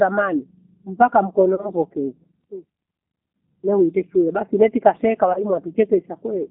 yazamani mpaka mkono uhokie uku ivi, neuite shule basi netikaseka walimu watuchekesha kweli.